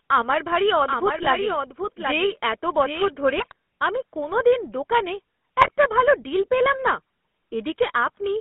আমার ভারী অদ্ভুত লাগে যে এই এতো বছর ধরে আমি কোনোদিন দোকানে একটা ভালো ডিল পেলাম না এদিকে আপনি